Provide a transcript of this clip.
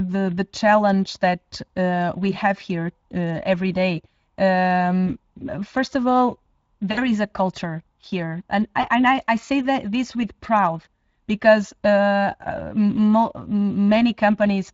the the challenge that uh, we have here uh, every day um, first of all there is a culture here and i, and I, I say that this with proud because uh, uh many companies